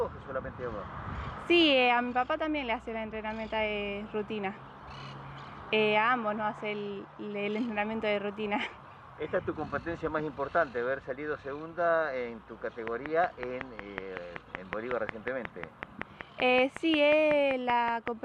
o solamente a vos? Sí, eh, a mi papá también le hace el entrenamiento de rutina. Eh, a ambos no hace el, entrenamiento de rutina. Esta es tu competencia más importante, haber salido segunda en tu categoría en Bolívar recientemente. Eh, sí, es eh, la